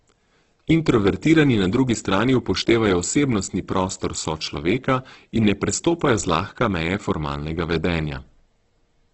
Introvertirani na drugi strani upoštevajo osebnostni prostor sočloveka in ne prestopajo zlahka meje formalnega vedenja.